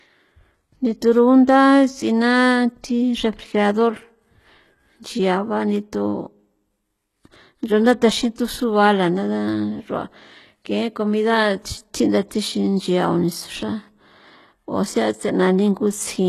Nitu rugunda ts'i na thi refrigerador nchia banitu nch'on ndataxi tho sua la nda rua ke comida tji ndatjixin nchia o niso xra o sea tsenani ng'usin